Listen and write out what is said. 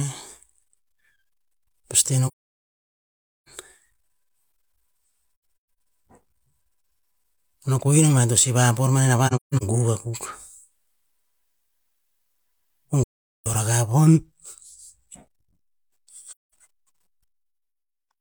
Pasi tehno no ko hin noiah to sih vapor maren a vanvan guu akuk. O beor rakah vohn,